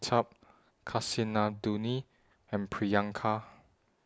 Kasinadhuni and Priyanka